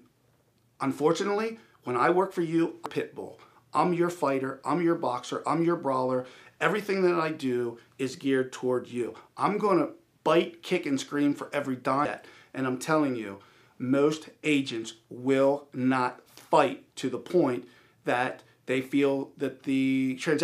unfortunately, when I work for you, pit bull. I'm your fighter. I'm your boxer. I'm your brawler. Everything that I do is geared toward you. I'm going to bite, kick, and scream for every dime get. And I'm telling you, most agents will not fight to the point that they feel that the transaction